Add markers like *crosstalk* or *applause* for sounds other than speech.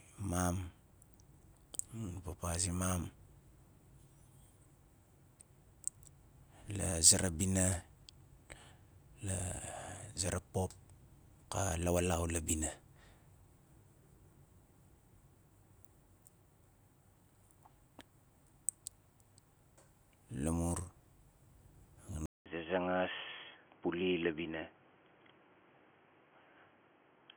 ma mun papa zimam la zera bina la zera pop ka lawalau la bina lamur *unintelligible* zazangas pull la bina